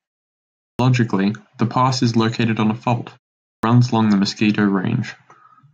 Geologically, the pass is located on a fault runs along the Mosquito Range.